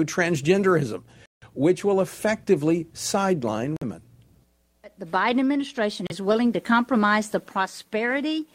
transgenderism, which will effectively sideline women. The Biden administration is willing to compromise the prosperity